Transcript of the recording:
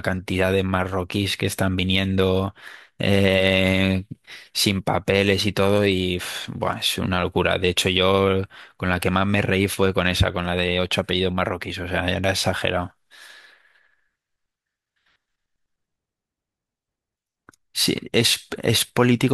cantidad de marroquíes que están viniendo eh, sin papeles y todo. Y pf, buah, es una locura. De hecho, yo con la que más me reí fue con esa, con la de ocho apellidos marroquíes. O sea, era exagerado. Sí, es, es político-social,